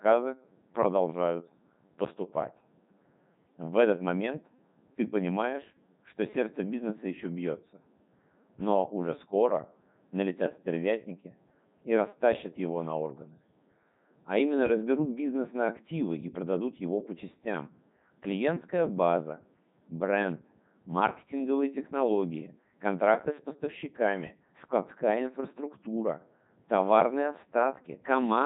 заказы продолжают поступать. В этот момент ты понимаешь, что сердце бизнеса еще бьется. Но уже скоро налетят стервятники, и растащат его на органы. А именно разберут бизнес на активы и продадут его по частям. Клиентская база, бренд, маркетинговые технологии, контракты с поставщиками, складская инфраструктура, товарные остатки, команда,